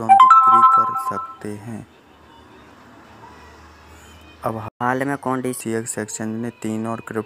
बिक्री कर सकते हैं अब हाल में कौन डी सी एक्स एक्सचेंज ने तीन और क्रिप्टो